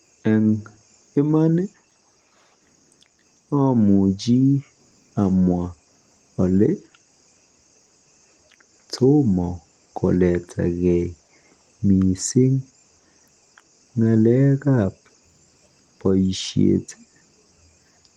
Eng iman amuchi amwa kolee tom koletakei ng'alekab boisiet